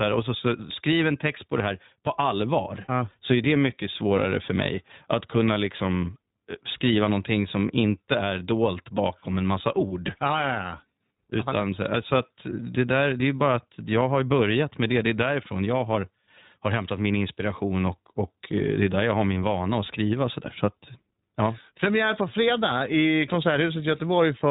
här, och så, så skriver en text på det här på allvar, Ja. så är det mycket svårare för mig. Att kunna liksom eh, skriva någonting som inte är dolt bakom en massa ord. Ja, ja, ja. Utan, så, så att det där, det är ju bara att jag har börjat med det. Det är därifrån jag har, har hämtat min inspiration och, och eh, det är där jag har min vana att skriva sådär. Så att Ja. Premiär på fredag i Konserthuset Göteborg